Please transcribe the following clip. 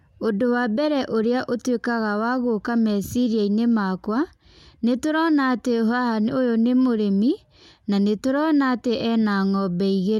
ũndũ wa mbere ũrĩa ũtuĩkaga wa gũũka meciria-inĩ makwa, nĩ tũrona atĩ haha ũyũ nĩ mũrĩmi, na nĩ tũrona atĩ ena ng'ombe igĩrĩ.